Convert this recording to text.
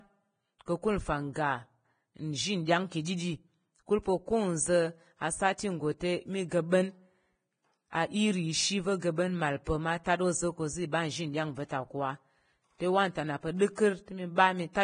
ka̱kul fa ga nzhi nɗyang ka̱ ɗiɗi ka̱kul pa̱ ko nza̱ asati nggo te mi ga̱ɓa̱n a iri ishi va̱ ga̱ba̱n mal pa̱ ma tat oza̱ ko nza̱ ba nzhi ɗyang va̱ta ko a te, wantana pe dikir te mi ɓa mi tat